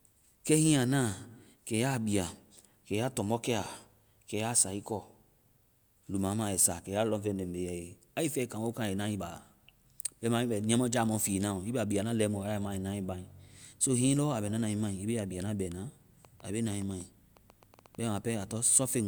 Kɛ hiŋi a na kɛ ya bia, kɛ ya tɔmbɔkɛa, kɛ ya saa ii kɔ, luuma ma ai saa. Kɛ ya lɔŋfeŋ len be a ye. Ya tiie kaŋgokaŋ ai na ii ba. Bɛma ii bɛ ndiamɔja mu fiina a ɔ. Ii bɛ a biana lɛimu, a wa ya ma ai na ii ba. so hiŋi lɔ a bɛ nana ii mai, ii be a biana bɛna, a be na ii mai. Bɛma a pɛ